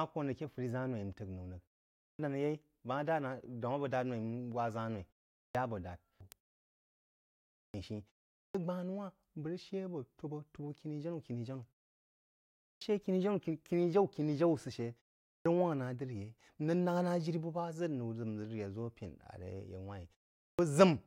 kōn rəg akē fárí ʒān noí-í. Bəg má kōn rəg akē fárí ʒān noi-í n t’ək nōu rəg, danā yei, bəg ma ʒá na daun a bəg dād noi-í n wá ʒān noi-í ya abō dād noi-í shí, rəg gbān nú wá, bəg rəg shə abō tūbā, tūbā khini-janú, khini-janú-ń shə khini-jaú khini-jaú sə shə, rəg wangk na diri yeí, n rəg lak ná jiri bu ba’ ʒə noú n ʒək n’əgh yád ʒō pən á ré yaú wān rí. Bəg